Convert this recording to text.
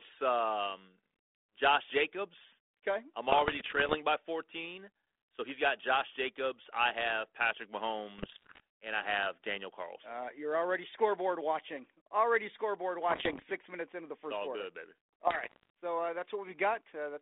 um, Josh Jacobs. Okay, I'm already trailing by 14. So he's got Josh Jacobs. I have Patrick Mahomes and I have Daniel Carlson. Uh, you're already scoreboard watching. Already scoreboard watching. Six minutes into the first all quarter. all good, baby. All right. So uh, that's what we got. Uh,